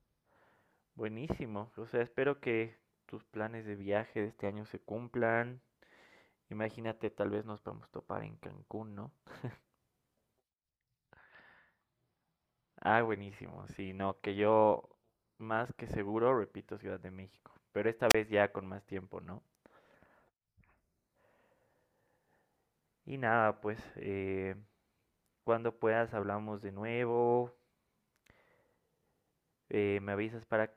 Buenísimo. O sea, espero que tus planes de viaje de este año se cumplan. Imagínate, tal vez nos podemos topar en Cancún, ¿no? Ah, buenísimo. Sí, no, que yo más que seguro repito Ciudad de México, pero esta vez ya con más tiempo, ¿no? Y nada, pues eh, cuando puedas hablamos de nuevo, Eh, me avisas para